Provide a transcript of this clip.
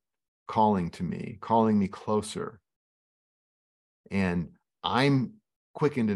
calling to me, calling me closer. And I'm quickened in